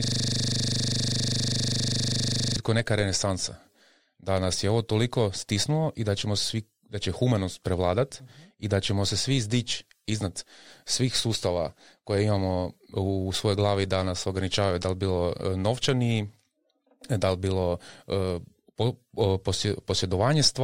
smislu biti ko neka renesansa. Da nas je ovo toliko stisnulo i da ćemo svi da će humanost prevladat i da ćemo se svi izdići iznad svih sustava koje imamo u svojoj glavi danas ograničavaju, da li bilo e, novčani, da li bilo posjedovanje